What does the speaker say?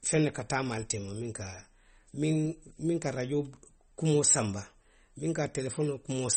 feŋ ne ka taama ali teema miŋ ka, miŋ, miŋ ka rajoo kumoo sanba, miŋ ka telefonoo kumoo